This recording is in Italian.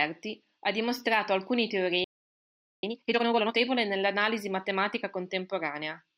Alberti ha dimostrato alcuni teoremi che giocano un ruolo notevole nel'Analisi Matematica contemporanea.